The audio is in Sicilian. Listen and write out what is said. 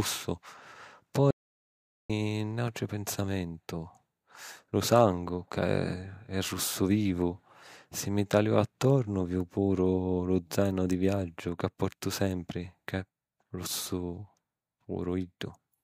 russu. Poi veni n’àutru pensamentu: lu sangu, ca è russu vivu. Si mi talìu attornu, viju puru lu zàinu di viaggiu ca portu sempri, ca è russu puru iddu.